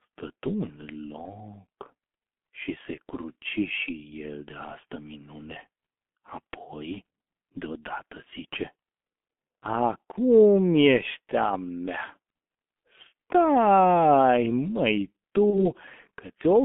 Stătu în loc, și se cruci și el de astă minune. Apoi, deodată zice, Acum ești a mea. Stai, măi tu, că ți-o